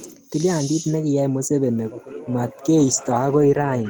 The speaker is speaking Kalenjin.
Tiliandit nekiyay Museveni matkeisto akoi rani.